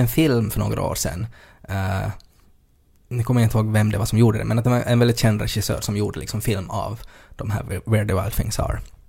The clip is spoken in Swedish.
en film för några år sedan. Uh, nu kommer jag inte ihåg vem det var som gjorde det, men att det var en väldigt känd regissör som gjorde liksom film av de här Where the Wild Things Are.